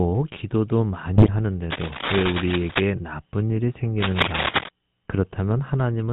기도도 많이 하는데도 왜 우리에게 나쁜 일이 생기는가? 그렇다면 하나님은